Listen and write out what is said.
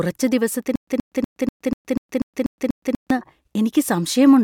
കുറച്ച് ദിവസത്തിനുള്ളിൽ എനിക്ക് സംശയമുണ്ട്.